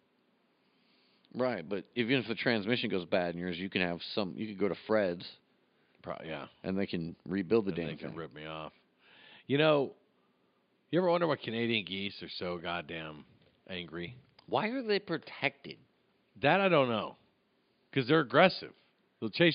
Right, but even if the transmission goes bad in yours, you can have some. You could go to Fred's, Pro- yeah, and they can rebuild the and damn they can thing. rip me off. You know, you ever wonder why Canadian geese are so goddamn angry? Why are they protected? That I don't know, because they're aggressive. They'll chase